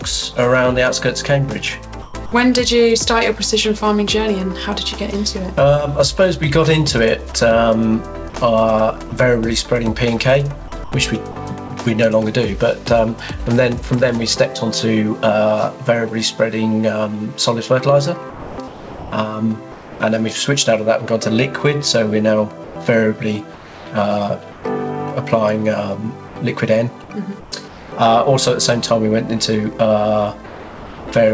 around the outskirts of Cambridge. When did you start your precision farming journey and how did you get into it? Um, I suppose we got into it um, uh, variably spreading P&K, which we we no longer do. But um, and then from then we stepped onto uh, variably spreading um, solid fertilizer, um, and then we've switched out of that and gone to liquid. So we're now variably uh, applying um, liquid n. Mm-hmm. Uh, also, at the same time, we went into uh, variable